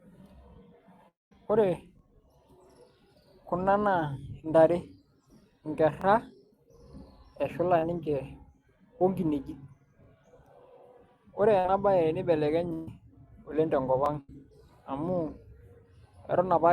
ore kuna naa ntare, nkera, eshula ninche onkineji. ore ena bae neibelekenye oleng tenkop ang. amu eton